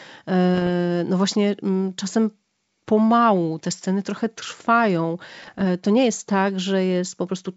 E, no właśnie, mm, czasem pomału, te sceny trochę trwają. E, to nie jest tak, że jest po prostu